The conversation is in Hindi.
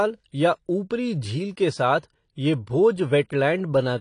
या ऊपरी झील के साथ, ये भोज वेटलैंड बनाती